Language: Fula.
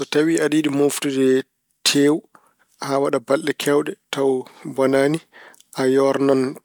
tawi aɗa yiɗi mooftude teewu haa waɗa balle keewɗe tawa bonaani, a yoornan